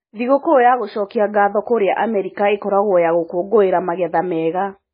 Thigũkũũ ya gũcokia gatho kũrĩa Amerika ĩkoragwo ya gũkũngũĩra magetha mega.